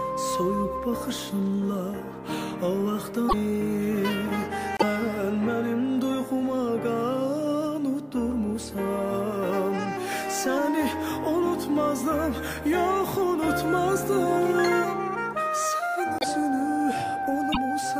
soyup bakışınla Allah'tan Sən mənim duyğuma qan utdurmusan Səni unutmazdım, yox unutmazdım Sən özünü